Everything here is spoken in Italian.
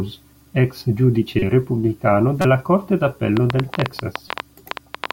ex giudice repubblicano della Corte d'Appello del Texas.